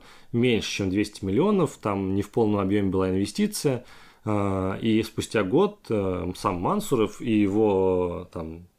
меньше, чем 200 миллионов, там не в полном объеме была инвестиция – и спустя год э, сам Мансуров и его там,